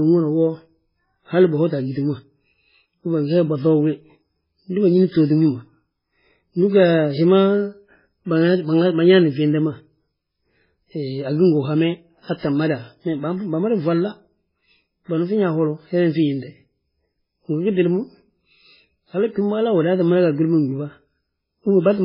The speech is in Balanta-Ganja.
wi ma húra wo, hal bihota agiti ma. Uben ngi hee baŧoogwi ndi bañini btooti bima. Ndu ugí yaa hi ma bañaani fyinde ma, hee a gí ngi uhame aa tta mada, hee bamada fwala banafi ²ñaa holla hee nan fi yinde ngi gitili mo hala bgim bo hala awoda aa ttin mada yaa gwili ma gdúba. Ubaa ttim